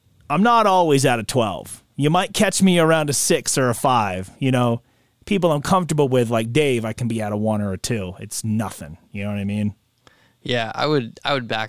I'm not always at a 12. You might catch me around a six or a five, you know. People I'm comfortable with, like Dave, I can be at a one or a two. It's nothing. You know what I mean? Yeah, I would I would back